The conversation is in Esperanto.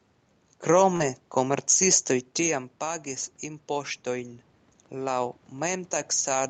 Krome komercistoj tiam pagis impoŝtojn laŭ memtaksado,